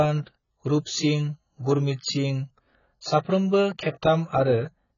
चंद, रूप सिंह, गुरमीत सिंह, साफ्रोमबो खेबथाम आरो